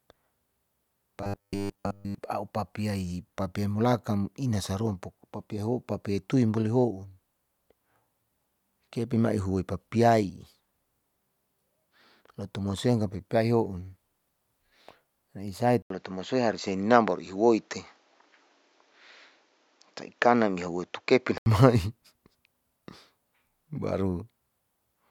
a'u papi yayi papi imulakam ina saruam papi yaho papai hituin boli ho'un, kepin mai uhuwoi papi yayi luto moseng papi yayi houn nai sai te lotu masohi hari sininam baru ihiwoi'te teikana mihauwoi tu kepin hawai baru